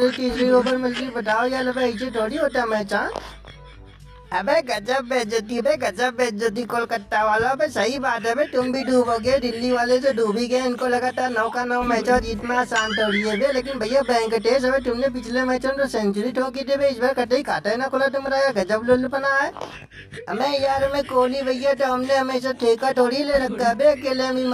तीसरी ओवर मछली बताओ यार अबे ऐसे थोड़ी होता मैच हाँ अबे गजब बेइज्जती बे गजब बेइज्जती कोलकाता वाला बे सही बात है बे तुम भी डूबोगे दिल्ली वाले जो डूबी गए इनको लगातार नौ का नौ मैचों इतना आसान तोड़िए बे लेकिन भैया वेंकटेश अबे तुमने पिछले मैचों में तो सेंचुरी ठोकी थी बे इस बार कटे ही खाता ना खुला तुम्हारा गजब लुल्लपना है हमें यार हमें कोहली भैया तो हमने हमेशा ठेका थोड़ी ले रखा है बे अकेले हम ही